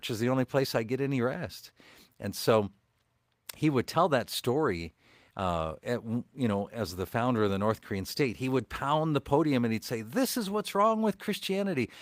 is the only place I get any rest. And so he would tell that story uh, at, you know, as the founder of the North Korean state, he would pound the podium and he'd say, This is what's wrong with Christianity.